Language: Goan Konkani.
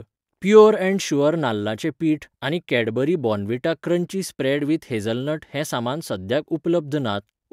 प्युअर अँड श्युअर नाल्लाचें पिठ आनी Cadbury Bournvita crunchy spread with hazelnut हें सामान सद्याक उपलब्ध नात,